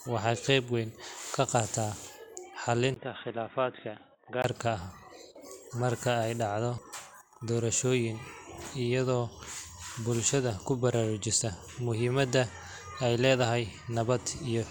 waxay qayb weyn ka qaadataa xalinta khilaafaadka, gaar ahaan marka ay dhacaan doorashooyin, iyadoo bulshada ku baraarujisa muhiimadda ay leedahay nabad iyo